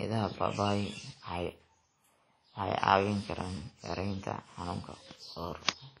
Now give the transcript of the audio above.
Midhaha papai waxay caawin karaan yareynta xanuunka qoor.